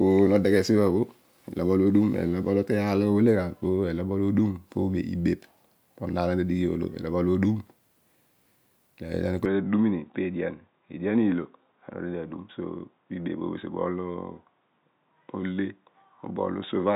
pobho no deghe siibho ezo obol odun po obebh ibebh onon aar lo ana tadighi oolo. ezo obol odua. Aar o tadighi na pedian. edian nlo ana orue dio arugh so edian pobho nole. no survivie.